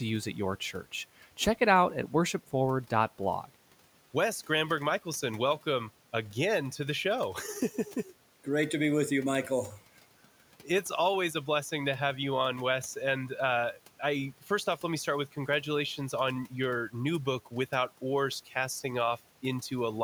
use at your church. Check it out at worshipforward.blog. Wes Granberg Michaelson, welcome again to the show. Great to be with you, Michael. It's always a blessing to have you on, Wes. And uh, I first off, let me start with congratulations on your new book, Without Oars Casting Off into a